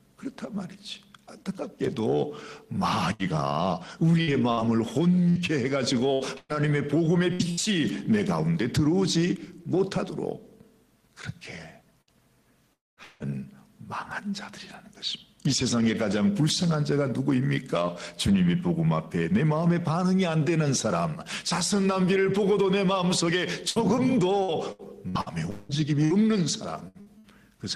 그렇단 말이지. 안타깝게도 마귀가 우리의 마음을 혼미케 해가지고 하나님의 복음의 빛이 내 가운데 들어오지 못하도록 그렇게 하는 망한 자들이라는 것입니다. 이 세상에 가장 불쌍한 자가 누구입니까? 주님이 복음 앞에 내 마음에 반응이 안 되는 사람, 자선남비를 보고도 내 마음속에 조금도 마음의 움직임이 없는 사람, 그